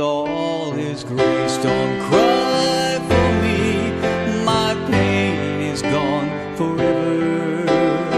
all His grace. Don't cry for me, my pain is gone forever.